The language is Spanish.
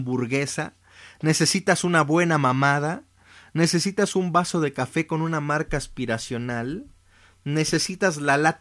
hamburguesa? ¿Necesitas una buena mamada? ¿Necesitas un vaso de café con una marca aspiracional? ¿Necesitas la lata